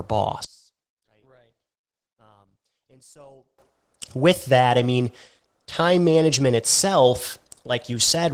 boss, right? Right. Um, and so with that, I mean, time management itself, like you said,